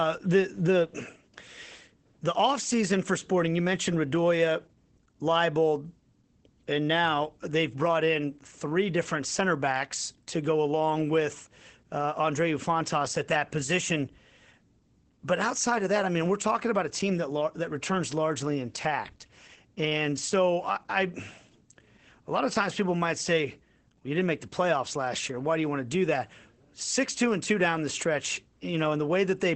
uh, the the the off season for sporting, you mentioned Radoja, Leibold, and now they've brought in three different center backs to go along with uh, Andreu Fontas at that position but outside of that, I mean, we're talking about a team that lar- that returns largely intact, and so I, I. A lot of times, people might say, "We you didn't make the playoffs last year. Why do you want to do that?" Six two and two down the stretch, you know, and the way that they